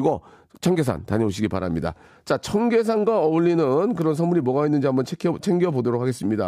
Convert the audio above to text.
청계산 다녀오시기 바랍니다. 자, 청계산과 어울리는 그런 선물이 뭐가 있는지 한번 챙겨, 챙겨보도록 하겠습니다.